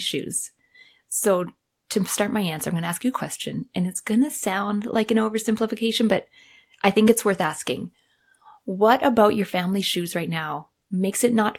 shoes. So, to start my answer, I'm going to ask you a question, and it's going to sound like an oversimplification, but I think it's worth asking. What about your family shoes right now makes it not